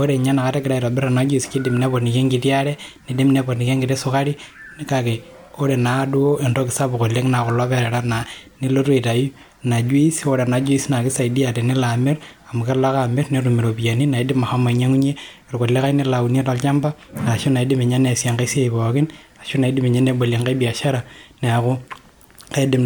ore ninye inakata egira aitobir ena juice neponiki enkiti are nidim neponiki enkiti sukari, kake ore naaduo entoki sapuk oleng naa kulo perera naa, nelotu aitayu Ina juice ore ena cs]juice naa kisaidia tenelo amir, amu kelo ake amir netum iropiyiani naidim ashomo ainyiang'unye irkuliakae nelo aunie tolchampa, ashu inaidim. Ninye neesie enkae siai pookin ashu naidim ninye nebolie enkae biashara neeku kaidim